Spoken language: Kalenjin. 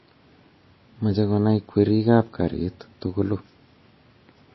mache konai kwerik ab garit tugulu